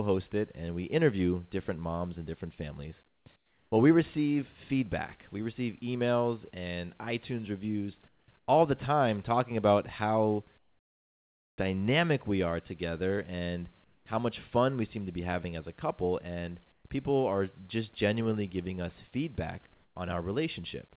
host it and we interview different moms and different families. Well, we receive feedback, we receive emails and iTunes reviews all the time talking about how dynamic we are together and how much fun we seem to be having as a couple. And people are just genuinely giving us feedback on our relationship.